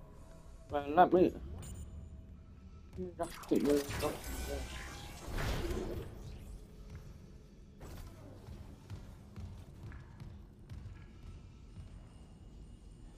not me. That's the